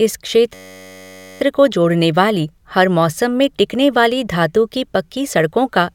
इस क्षेत्र को जोड़ने वाली हर मौसम में टिकने वाली धातु की पक्की सड़कों का